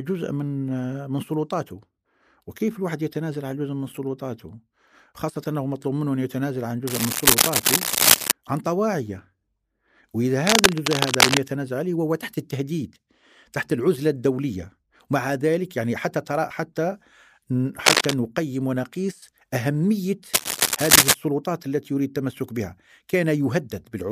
جزء من من سلطاته وكيف الواحد يتنازل عن جزء من سلطاته خاصة أنه مطلوب منه أن يتنازل عن جزء من سلطاته عن طواعية وإذا هذا الجزء هذا لم يتنازل عليه وهو تحت التهديد تحت العزلة الدولية مع ذلك يعني حتى ترى حتى حتى نقيم ونقيس أهمية هذه السلطات التي يريد التمسك بها كان يهدد